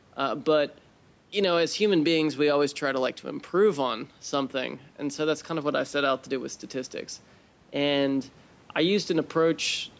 Uh, but you know, as human beings, we always try to like to improve on something, and so that's kind of what I set out to do with statistics. And I used an approach